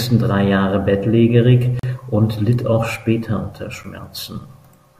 drei Jahre bettlägerig und litt auch später unter Schmerzen.